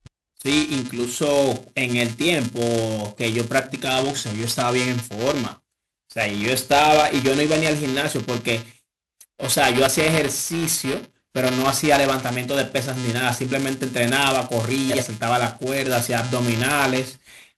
Sí, incluso en el tiempo que yo practicaba boxeo, yo estaba bien en forma. O sea, y yo estaba y yo no iba ni al gimnasio porque o sea, yo hacía ejercicio, pero no hacía levantamiento de pesas ni nada. Simplemente entrenaba, corría, saltaba la cuerda, hacía abdominales